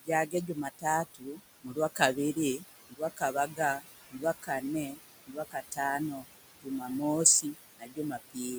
Kujage, jumatatu, murwakaviri, murwakavaga, murwakane, murwakatano, jumamosi, jumapiri